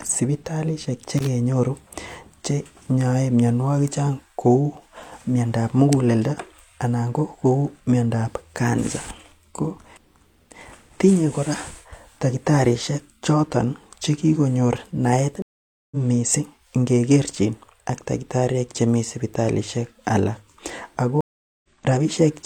sipitalisiek chekenyoru chenyoe mionwogik chon kou miondab muguleldo anan ko kou miondab cancer ko tinye kora takitarishek choton chekikonyor naet missing ngekerchin ak takitariek chemii sipitalisiek alak ako rapisiek